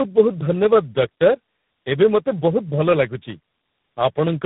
ବହୁତ ଧନ୍ୟବାଦ, ଡକ୍ଟର! ଏବେ ମତେ ବହୁତ ଭଲ ଲାଗୁଚି । ଆପଣଙ୍କ